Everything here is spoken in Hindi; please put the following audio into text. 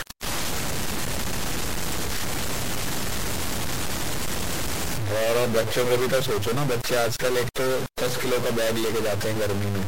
अरे और अब बच्चों को भी तो सोचो ना बच्चे आजकल एक तो दस किलो का बैग लेके जाते हैं गर्मी में